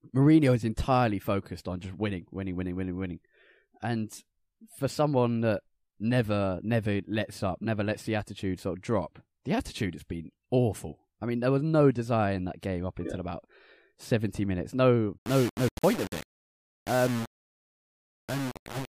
Mourinho is entirely focused on just winning, winning, winning, winning, winning. And for someone that never, never lets up, never lets the attitude sort of drop, the attitude has been awful. I mean, there was no desire in that game up until yeah. about 70 minutes. No, no, no point of it. Um, and i um,